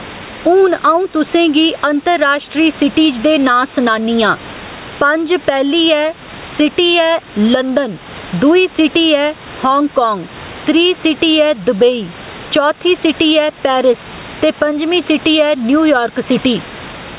हून अ'ऊं तुसेंगी अंतरराश्ट्री सिटिज दे नांऽ सनानी आं पंज पैह्ली ऐ सिटी ऐ लंदन दुई सिटी ऐ हांगकांग त्री सिटी ऐ दुबेई चौथी सिटिज ऐ पैरिस ते पंजमी सिटी ऐ न्यूयार्क सिटी